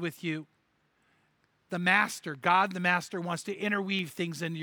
with you. The Master, God the Master, wants to interweave things into